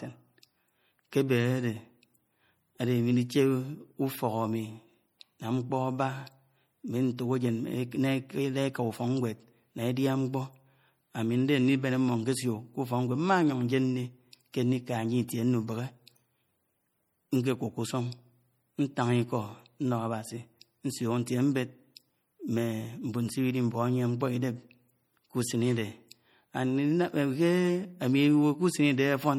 kèbèh àde, àde am̃i nlichè ùfok ami la̱ ńkpo̱ aba, ḿme ńto̱k agen ǹna eda eka ufò̱nmed, ńa Edia ńkpo̱, ami nde áli be̱ń aḿmo̱ ńkésuo̱k kè ufo̱kńwéd. ḿmayo̱n ǹjen nli, kelikà njen itie ḿnubehei ñke kwòko̱ usun ntàn ikò ńno̱ Awaśi nśio̱k ńtie m̀bed mme m̀boń sè íwilì ḿbo̱ ke usen ide àfo̱n